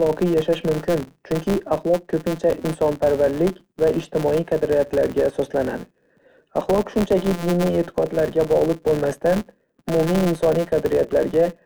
axloqiy yashash mumkin, chunki axloq ko‘pincha insonparvarlik va ijtimoiy qadriyatlarga asoslanadi. Axloq shunchaki diniy e'tiqodlarga bog‘liq bo‘lmasdan, umumiy insoniy qadriyatlarga